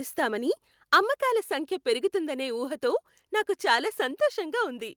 చేరుస్తామని, అమ్మకాల సంఖ్య పెరుగుతుందనే ఊహతో నాకు చాలా సంతోషంగా ఉంది.